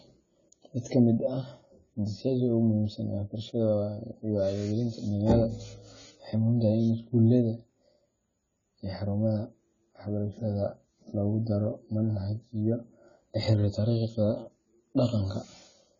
Mid ka mid ah hindiseyaasha ugu muhiimsan waa waxbarashada iyo wacyigelinta dhallinyarada. Waxay muhiim tahay in iskuullada iyo xarumaha waxbarasho lagu daro manhajyo la xiriira taariikhda dhaqanka,